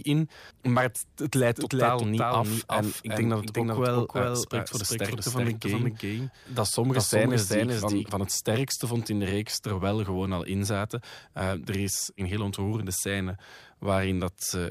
in. Maar het, het, leidt totaal niet af. En ik denk dat het ook wel eh, spreekt voor de sterkte van de game. Dat sommige scènes die ik van, van het sterkste vond in de reeks er wel gewoon al in zaten. Eh, er is een heel ontroerende scène waarin dat ze